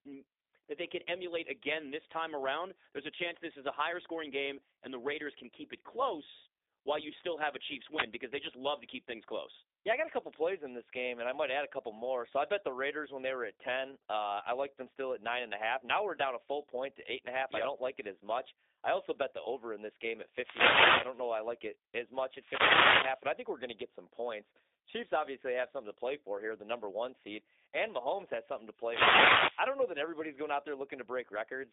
that they can emulate again this time around, there's a chance this is a higher scoring game and the Raiders can keep it close why you still have a Chiefs win because they just love to keep things close. Yeah, I got a couple plays in this game, and I might add a couple more. So I bet the Raiders when they were at ten, uh, I liked them still at nine and a half. Now we're down a full point to eight and a half. Yep. I don't like it as much. I also bet the over in this game at 50 and a half. I don't know I like it as much at 52 and a half, but I think we're going to get some points. Chiefs obviously have something to play for here, the number one seed, and Mahomes has something to play for. I don't know that everybody's going out there looking to break records